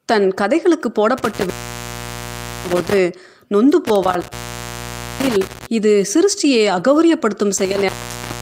தன் கதைகளுக்கு போடப்பட்டு நொந்து இது சிருஷ்டியை அகௌரியப்படுத்தும்